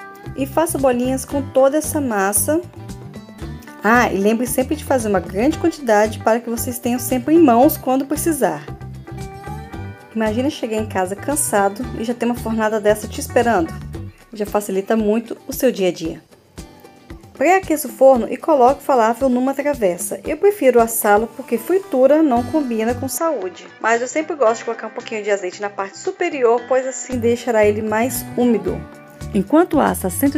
E faça bolinhas com toda essa massa. Ah, e lembre sempre de fazer uma grande quantidade para que vocês tenham sempre em mãos quando precisar. Imagina chegar em casa cansado e já ter uma fornada dessa te esperando já facilita muito o seu dia a dia. Pré-aqueça o forno e coloque o falafel numa travessa. Eu prefiro assá-lo porque fritura não combina com saúde, mas eu sempre gosto de colocar um pouquinho de azeite na parte superior, pois assim deixará ele mais úmido. Enquanto assa a 180